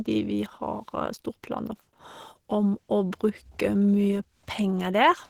Fordi vi har store planer om å bruke mye penger der.